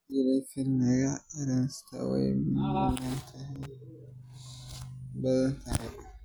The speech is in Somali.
Jervell Lange Nielsen syndrome waa nooc ka mid ah cilladaha QT ee dheer.